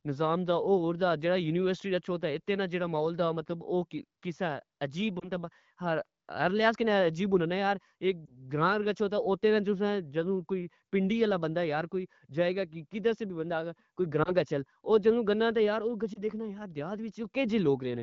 نظامدا او ہور دا, جیڑا یونیورسٹی اچھو تہ اتھے نا جیڑا محول دا او کسہ اجیب ,ہرلہٰذ نال اجیب ہونا گراں گچھو تہ اتے نا جدو کوئی پنڈی آلہ بندا جائے گا کددر سے بھی بندا اگر گرا گچھہ او جدو جنا او دیکھنا جی دیہات وچ کہ جے لوک رہنے